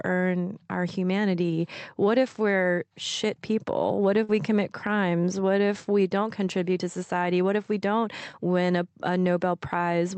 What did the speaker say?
earn our humanity what if we're shit people what if we commit crimes what if we don't contribute to society what if we don't win a, a nobel prize